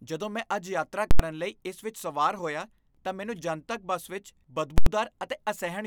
ਜਦੋਂ ਮੈਂ ਅੱਜ ਯਾਤਰਾ ਕਰਨ ਲਈ ਇਸ ਵਿੱਚ ਸਵਾਰ ਹੋਇਆ ਤਾਂ ਮੈਨੂੰ ਜਨਤਕ ਬੱਸ ਵਿੱਚ ਬਦਬੂਦਾਰ ਅਤੇ ਅਸਹਿਣਯੋਗ